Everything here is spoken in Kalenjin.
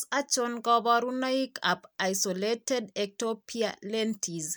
achon kabarunaik ab Isolated ectopia lentis ?